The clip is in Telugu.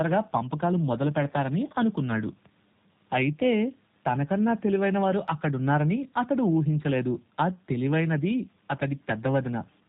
తొందరగా పంపకాలు మొదలు పెడతారని అనుకున్నాడు అయితే తనకన్నా తెలివైన వారు అక్కడున్నారని అతడు ఊహించలేదు ఆ తెలివైనది అతడి పెద్దవదిన